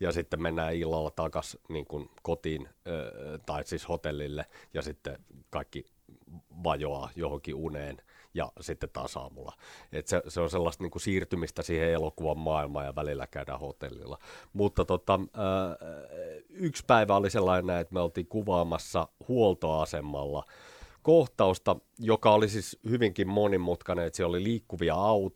Ja sitten mennään illalla takaisin niin kuin kotiin äh, tai siis hotellille ja sitten kaikki vajoaa johonkin uneen ja sitten taas aamulla. Et se, se on sellaista niin kuin siirtymistä siihen elokuvan maailmaan ja välillä käydään hotellilla. Mutta tota, äh, yksi päivä oli sellainen, että me oltiin kuvaamassa huoltoasemalla kohtausta, joka oli siis hyvinkin monimutkainen, että siellä oli liikkuvia autoja,